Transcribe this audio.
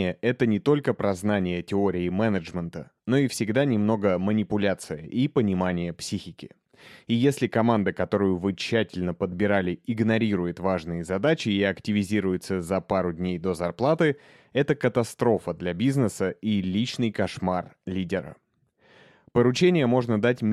— это не только про знание теории менеджмента, но и всегда немного манипуляция и понимание психики. И если команда, которую вы тщательно подбирали, игнорирует важные задачи и активизируется за пару дней до зарплаты, это катастрофа для бизнеса и личный кошмар лидера. Поручение можно дать